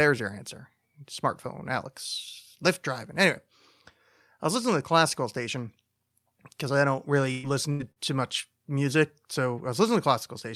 there's your answer. Smartphone, Alexx. Lyft driving. Anyway, I was listening to the classical station because I don't really listen to too much music. So I was listening to classical station,